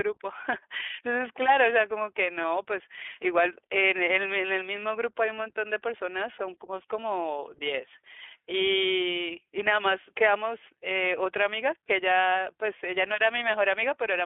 grupo. Entonces, claro, o sea, como que no, pues igual en, el en el mismo grupo hay un montón de personas, son como, como 10 y, y nada más quedamos eh, otra amiga que ella, pues ella no era mi mejor amiga, pero era